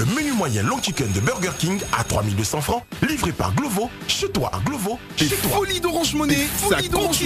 menu moyen long chicken de Burger King à 3200 francs, livré par Glovo chez toi. Les folies d'Orange Monnaie, ça continue